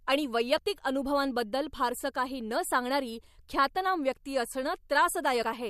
आणि वैयक्तिक अनुभवांबद्दल फारसं काही न सांगणारी ख्यातनाम व्यक्ती असणं त्रासदायक आहे.